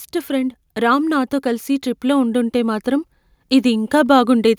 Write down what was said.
Best friend Ram నాతో కలిసి ట్రిప్లో ఉండుంటే మాత్రం, ఇది ఇంకా బాగుండేది.